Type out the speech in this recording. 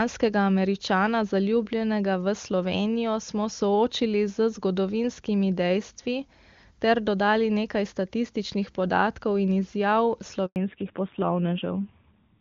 Američana, zaljubljenega v Slovenijo, smo soočili z zgodovinskimi dejstvi ter dodali nekaj statističnih podatkov in izjav slovenskih poslovnežev.